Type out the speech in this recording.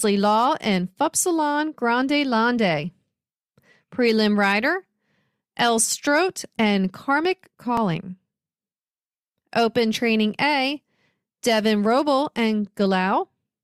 Law and Fupsalon Grande Lande. Prelim rider, El Strote and Karmic Calling. Open Training A, Devin Roble and Galau.